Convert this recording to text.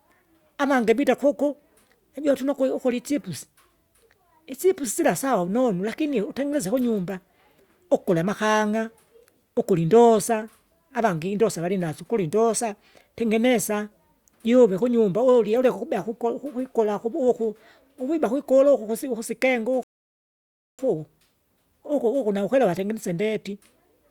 Avange vita kuku, ijo tunokwe ukurya ichipusi, isipusi sila sawa unonu lakini utengeneze kunyumba ukula amakang'a, ukula indosa avange indosa valinasyo, ukuli indosa, tengenesa, juve kunyumba ulya uleke kubea kuko kwikola kubuku uwiba kwikulu uku kusi ukusikenga ukuku, uku- ukunaukwelewa atengenise ndeti,